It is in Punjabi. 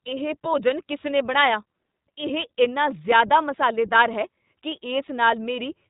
ਇਹ ਭੋਜਨ ਕਿਸ ਨੇ ਬਣਾਇਆ? ਇਹ ਇੰਨਾ ਜ਼ਿਆਦਾ ਮਸਾਲੇਦਾਰ ਹੈ ਕੀ ਇਸ ਨਾਲ ਮੇਰੀ